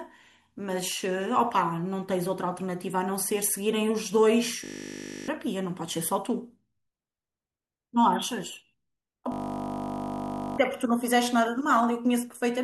mas, eh, opá, não tens outra alternativa a não ser seguirem os dois terapia, não pode ser só tu, não achas? Opa, até porque tu não fizeste nada de mal, eu conheço perfeitamente,